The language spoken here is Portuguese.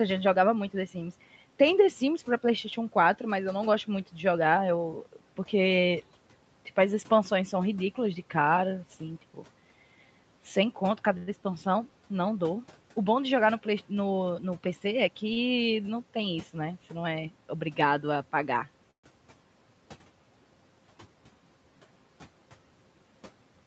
a gente jogava muito The Sims. Tem The Sims pra PlayStation 4, mas eu não gosto muito de jogar. Eu... Porque, tipo, as expansões são ridículas de cara, assim, tipo, sem conto cada expansão. Não dou. O bom de jogar no, Play- no, no PC é que não tem isso, né? Você não é obrigado a pagar.